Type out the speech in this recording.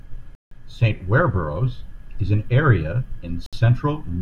Saint Werburgh's is an area in central